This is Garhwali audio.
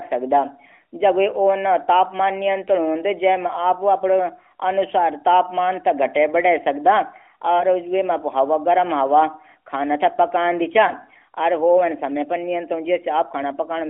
सकदा। तब वेमा हम अपडू अनुसार तापमान घटै बढै सकदा। वैमा गर्म हवा खाणू थे पकादी चा।